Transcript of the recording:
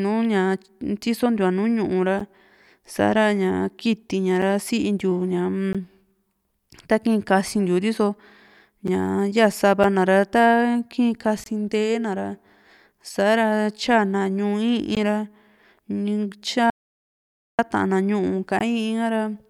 nùù ña tisontiu nùù ñuu ra sa´ra ña kiitiña ra sintiu ñaa- m ta kii sakintiiu riso ya sa´va na ra taa ki´in kasi nteena ra sa´ra tyana ñuu i´iin ra ntyana ntatana ñu´u ka i´iin ka´ra